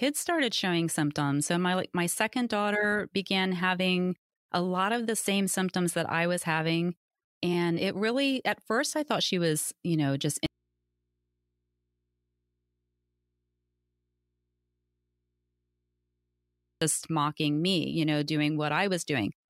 kids started showing symptoms. So my like, my second daughter began having a lot of the same symptoms that I was having. And it really, at first, I thought she was, you know, just just mocking me, you know, doing what I was doing.